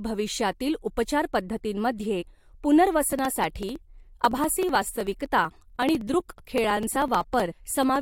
भविष्यातील उपचार पद्धतींमध्ये पुनर्वसनासाठी आभासी वास्तविकता आणि दृक खेळांचा वापर